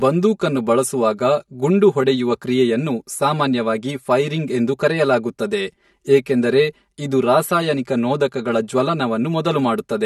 ಬಂದೂಕನ್ನು ಬಳಸುವಾಗ, ಗುಂಡು ಹೊಡೆಯುವ ಕ್ರಿಯೆಯನ್ನು ಸಾಮಾನ್ಯವಾಗಿ ಫೈರಿಂಗ್ ಎಂದು ಕರೆಯಲಾಗುತ್ತದೆ ಏಕೆಂದರೆ ಇದು ರಾಸಾಯನಿಕ ನೋದಕಗಳ ಜ್ವಲನವನ್ನು ಮೊದಲುಮಾಡುತ್ತದೆ.